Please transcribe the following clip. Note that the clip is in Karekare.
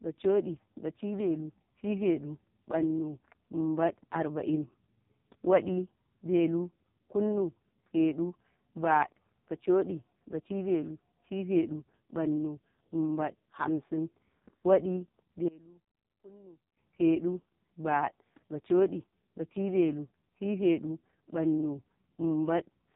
bacoɗi, bacibelu, fifeɗu, nƃannu mbad, arba'in. waɗi, belu, kunnu, feɗu, baɗu, bacoɗi, bacibelu, fifeɗu, nƃannu Nnbad hamsin, waɗi, belu, kunnu, feɗu, baɗu, bacoɗi, bacibelu, fifeɗu, nƃannu mbads